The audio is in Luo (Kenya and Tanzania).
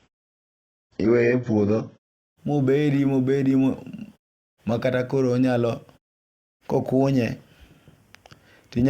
iweye e puotho mobedi mobedi mo makata koro onyalo kokunye to